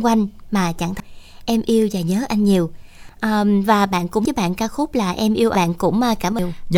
quanh mà chẳng Em yêu và nhớ anh nhiều à, và bạn cũng cho bạn ca khúc là em yêu bạn cũng à, cảm nhiều nhà